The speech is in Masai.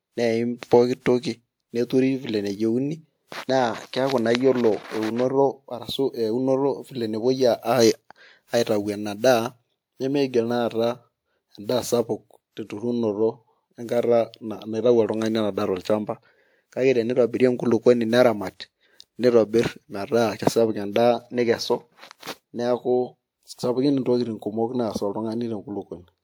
neim, pooki toki neturi vile nayieuni, naa keeku naa iyiolo eunoto, arshu eunoto vile nepuoi aitayu Ina daa, nemeigil naa aata edaa sapuk, tenetuuno enkata, naitayu oltungani ena daa tolchampa, kake tenitobiri enkulupuoni neramati, nitobir metaa kisapuk edaa nikesu, neeku sapukin ntokitin kumok naas oltungani. Te nkulupuoni.